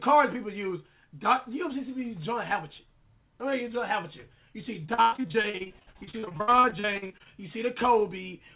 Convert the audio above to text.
cards people use, Doc, you don't seem to be John Havlicek. I mean, you John Havlicek. You see Dr. J. You see LeBron James. You see the Kobe.